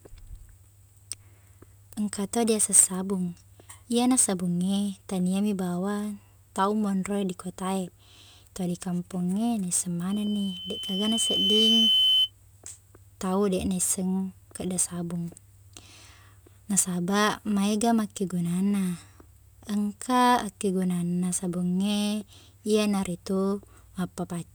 Engka to diaseng sabung iyena sabung e taniami bawang tau monro e di kota e ato di kampong e nisseng maneng ni deqgagana sedding tau deqnisseng kekda sabung nasaba maega makkegunanna engka akkegunanna sabung e iyena ritu mappapaccing